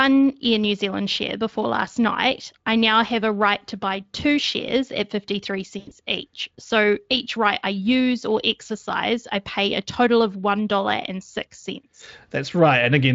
one Air New Zealand share before last night, I now have a right to buy two shares at 53 cents each. So, each right I use or exercise, I pay a total of $1.06. That's right. And again,